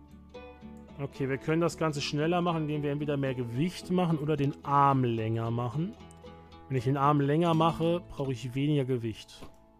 Okay, wir können das Ganze schneller machen, indem wir entweder mehr Gewicht machen oder den Arm länger machen. Wenn ich den Arm länger mache, brauche ich weniger Gewicht.